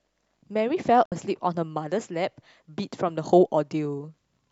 Mary fell asleep on her mother's lap beat from the whole ordeal